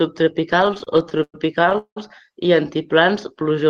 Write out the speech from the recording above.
subtropicals o tropicals i altiplans